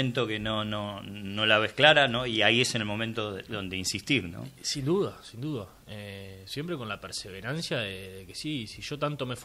momento que no, no, la ves clara, ¿no? Y ahí es en el momento donde insistir, ¿no? Sin duda, sin duda. Eh, siempre con la perseverancia de, de que sí, si yo tanto me